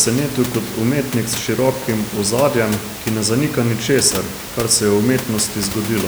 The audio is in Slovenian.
presenetil kot umetnik s širokim ozadjem, ki ne zanika ničesar, kar se je v umetnosti zgodilo.